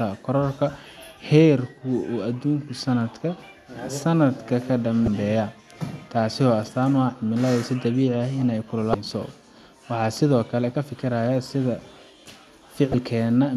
kororka heerku adduunka sanadba sanadka dambeeya, taasoo astaan u ah in cimiladu si dabiici ah u sii kululaanayso. Waxaan sidoo kale ka fikirayaa sida ficilkeenna